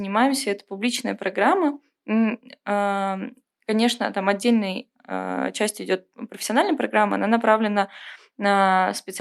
занимаемся, это публичная программа. А, конечно, там отдельной а, частью идет профессиональная программа, она направлена на